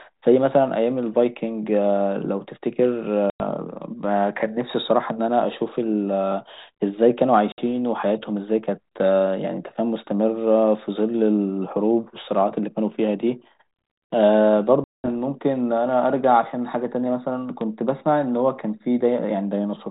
زي مثلا ايام الفايكنج آه، لو تفتكر آه، آه، كان نفسي الصراحة ان انا اشوف ال- آه، ازاي كانوا عايشين وحياتهم ازاي كانت آه، يعني انت فاهم مستمرة في ظل الحروب والصراعات اللي كانوا فيها دي آه برضو كان ممكن انا ارجع عشان حاجة تانية مثلا كنت بسمع ان هو كان في دي يعني ديناصورات